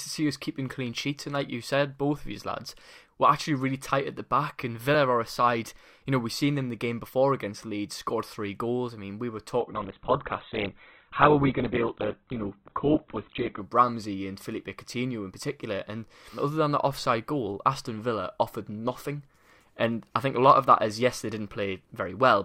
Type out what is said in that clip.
to see us keeping clean sheets. And like you said, both of these lads were actually really tight at the back. And Villa are a side, you know, we've seen them the game before against Leeds, scored three goals. I mean, we were talking on this podcast saying, how are we going to be able to, you know, cope with Jacob Ramsey and Philippe Coutinho in particular? And other than the offside goal, Aston Villa offered nothing. And I think a lot of that is yes, they didn't play very well,